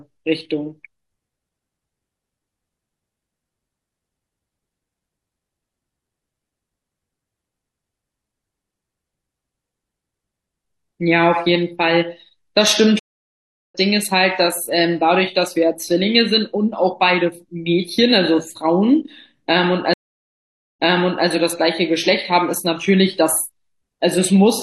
Richtung? Ja, auf jeden Fall. Das stimmt Ding ist halt, dass ähm, dadurch, dass wir ja Zwillinge sind und auch beide Mädchen, also Frauen, ähm, und also das gleiche Geschlecht haben, ist natürlich das, also es muss